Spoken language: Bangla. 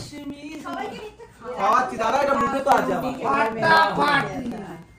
রেশমি খাওয়াচ্ছি দাদা এটা মুখে তো আছে আমার